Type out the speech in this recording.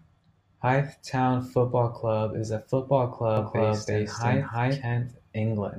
Hythe Town Football Club is a football club based in Hythe, Kent, England.